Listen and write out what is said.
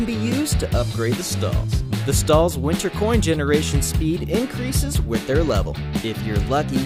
can be used to upgrade the stalls. The stall's winter coin generation speed increases with their level. If you're lucky,